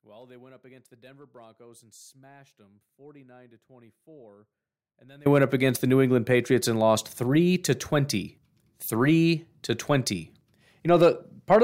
went up against the New England Patriots and lost 3 to 20. 3 to 20. You know, the part